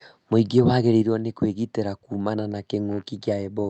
Mũingĩ wagĩrĩirwo nĩ kwĩgitĩra kumana na kĩng'ũki kĩa Ebola